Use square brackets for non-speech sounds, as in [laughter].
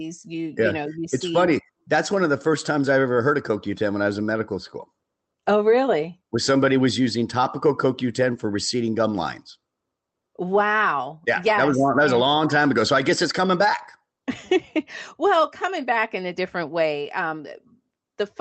Yeah. You, yeah. you know, you it's see- funny. That's one of the first times I've ever heard of CoQ10 when I was in medical school. Oh, really? Where somebody was using topical CoQ10 for receding gum lines. Wow. Yeah. Yes. That was long, that was a long time ago. So I guess it's coming back. [laughs] well, coming back in a different way. Um, the